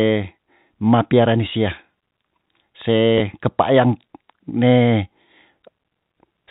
se mapiara ni sia se kepaayang ne